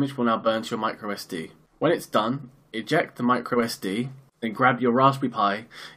image will now burn to your microSD. When it's done, eject the microSD, then grab your Raspberry Pi,